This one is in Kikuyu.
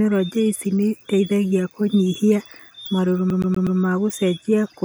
tekinoronjĩ ici nĩ iteithagia kũnyihia marũrũ ma gũcenjia kwa